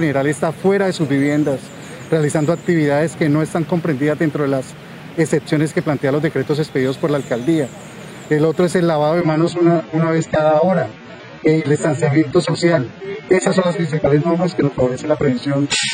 general está fuera de sus viviendas, realizando actividades que no están comprendidas dentro de las excepciones que plantean los decretos expedidos por la alcaldía. El otro es el lavado de manos una, una vez cada hora, el distanciamiento social. Esas son las principales normas que nos favorecen la prevención